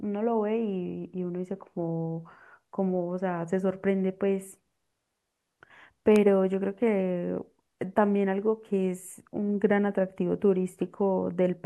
uno lo ve y, y uno dice como, como, o sea, se sorprende pues pero yo creo que también algo que es un gran atractivo turístico del